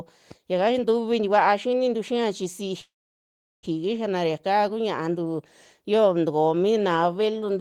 yaka ntuvi tikua xinintu xia chi siji kixana yakaa kuu ñiantu yoo tokomina abuelontu